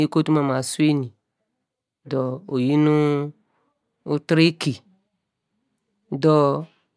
ekotu mam mu asu eny, dor oyin nu tire eki, dor